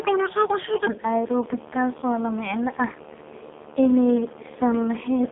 qoyan waa caadi ahaan anaerobic, taasoo la micno ah inaysan lahayn